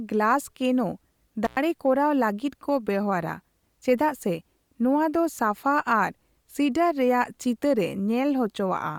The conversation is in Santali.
ᱜᱞᱟᱥ ᱠᱮᱱᱳ ᱫᱟᱲᱮ ᱠᱚᱨᱟᱣ ᱞᱟᱜᱤᱫ ᱠᱚ ᱵᱮᱣᱦᱟᱨᱟ ᱪᱮᱫᱟᱜ ᱥᱮ ᱱᱚᱟᱟ ᱫᱚ ᱥᱟᱯᱷᱟ ᱟᱨ ᱥᱤᱰᱟᱨ ᱨᱮᱭᱟᱜ ᱪᱤᱛᱟᱹᱨᱼᱮ ᱧᱮᱞ ᱦᱚᱪᱚᱣᱟᱜᱼᱟ ᱾